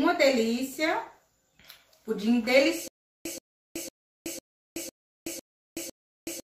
uma delícia. Pudim delicioso. no